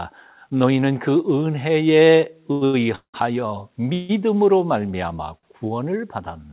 너희는 그 은혜에 의하여 믿음으로 말미암아 구원을 받았나니